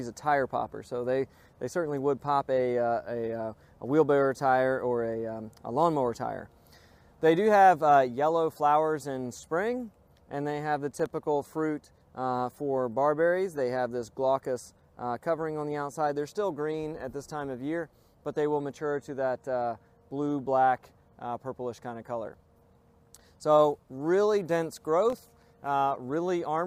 a tire popper. So they, they certainly would pop a, uh, a, uh, a, wheelbarrow tire or a, um, a lawnmower tire. They do have uh, yellow flowers in spring, and they have the typical fruit uh, for barberries. They have this glaucous uh, covering on the outside. They're still green at this time of year, but they will mature to that blue, black, purplish kind of color. So really dense growth uh, really